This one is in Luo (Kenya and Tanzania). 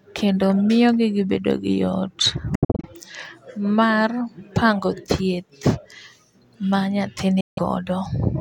kendo miyo gi gibedo gi yot mar pango thieth ma nyathi nigodo.